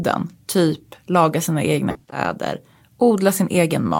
tiden. Typ laga sina egna kläder, odla sin egen